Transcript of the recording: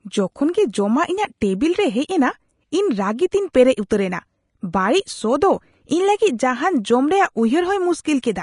ᱡᱚᱠᱷᱚᱱ ᱜᱮ ᱡᱚᱢᱟᱜ ᱤᱧᱟᱹᱜ ᱴᱮᱵᱤᱞ ᱨᱮ ᱦᱮᱡ ᱮᱱᱟ, ᱤᱧ ᱨᱟᱹᱜᱤᱛᱮᱧ ᱯᱮᱨᱮᱡ ᱩᱛᱟᱹᱨᱮᱱᱟ ᱾ ᱵᱟᱹᱲᱤᱡ ᱥᱚ ᱫᱚ ᱤᱧ ᱞᱟᱹᱜᱤᱫ ᱡᱟᱦᱟᱱ ᱡᱚᱢ ᱨᱮᱭᱟᱜ ᱩᱭᱦᱟᱹᱨ ᱦᱚᱭ ᱢᱩᱥᱠᱤᱞ ᱠᱮᱫᱟ